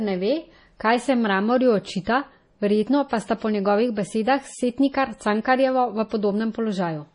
ne ve, kaj se Mramorju očita, verjetno pa sta po njegovih besedah s Setnikar Cankarjevo v podobnem položaju.